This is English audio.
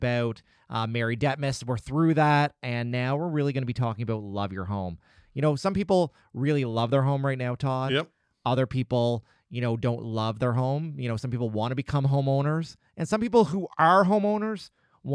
about uh, Mary Detmus. We're through that, and now we're really going to be talking about love your home. You know, some people really love their home right now, Todd. Yep. Other people you know, don't love their home. You know, some people want to become homeowners, and some people who are homeowners